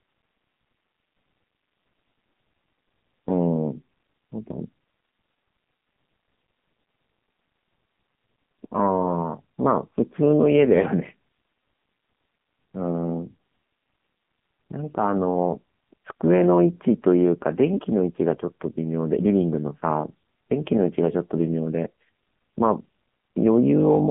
うん。そうだね。ああ、まあ、普通の家だよね。うん。なんかあの、机の位置というか、電気の位置がちょっと微妙で、リビングのさ、電気の位置がちょっと微妙で、まあ、余裕を持